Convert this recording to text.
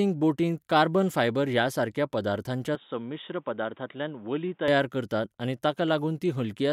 बोटींत carbon fibre ह्या सारक्या पदार्थांच्या समीश्र पदार्थांतल्यान वल्हीं तयार करतात आनी ताका लागून तीं हलकीं